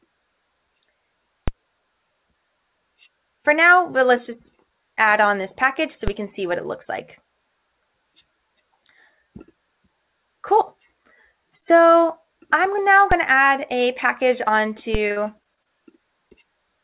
for now, but let's just add on this package so we can see what it looks like. Cool. So I'm now going to add a package onto